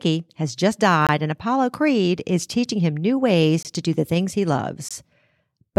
Mickey, has just died, and Apollo Creed is teaching him new ways to do the things he loves.